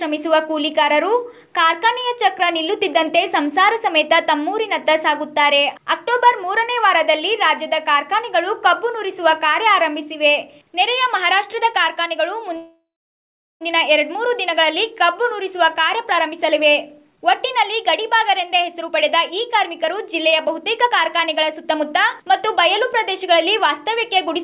ಶ್ರಮಿಸುವ ಕೂಲಿಕಾರರು ಕಾರ್ಖಾನೆಯ ಚಕ್ರ ನಿಲ್ಲುತ್ತಿದ್ದಂತೆ ಸಂಸಾರ ಸಮೇತ ತಮ್ಮೂರಿನತ್ತ ಸಾಗುತ್ತಾರೆ ಅಕ್ಟೋಬರ್ ಮೂರನೇ ವಾರದಲ್ಲಿ ರಾಜ್ಯದ ಕಾರ್ಖಾನೆಗಳು ಕಬ್ಬು ನುರಿಸುವ ಕಾರ್ಯ ಆರಂಭಿಸಿವೆ ನೆರೆಯ ಮಹಾರಾಷ್ಟ್ರದ ಕಾರ್ಖಾನೆಗಳು ಮುಂದಿನ ಮೂರು ದಿನಗಳಲ್ಲಿ ಕಬ್ಬು ನುರಿಸುವ ಕಾರ್ಯ ಪ್ರಾರಂಭಿಸಲಿವೆ ಒಟ್ಟಿನಲ್ಲಿ ಗಡಿಭಾಗರೆಂದೇ ಹೆಸರು ಪಡೆದ ಈ ಕಾರ್ಮಿಕರು ಜಿಲ್ಲೆಯ ಬಹುತೇಕ ಕಾರ್ಖಾನೆಗಳ ಸುತ್ತಮುತ್ತ ಮತ್ತು ಬಯಲು ಪ್ರದೇಶಗಳಲ್ಲಿ ವಾಸ್ತವ್ಯಕ್ಕೆ